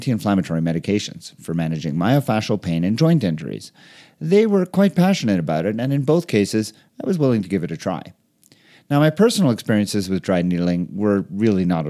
inflammatory medications for managing myofascial pain and joint injuries. They were quite passionate about it, and in both cases, I was willing to give it a try. Now, my personal experiences with dry needling were really not